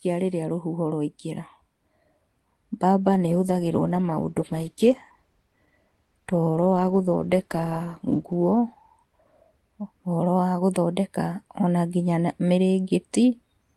rĩrĩa rũhuho rwaingĩha. Mbamba nĩ ĩhũthagĩrwo na maũndũ maingĩ, tohoro wa gũthondeka nguo, ona ũhoto wa gũthondeka ona nginya mĩrengeti,